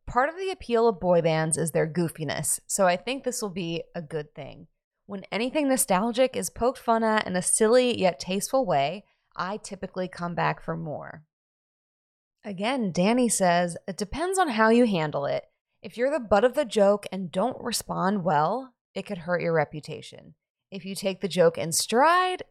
part of the appeal of boy bands is their goofiness, so I think this will be a good thing. When anything nostalgic is poked fun at in a silly yet tasteful way, I typically come back for more. Again, Danny says, it depends on how you handle it. If you're the butt of the joke and don't respond well, it could hurt your reputation. If you take the joke in stride,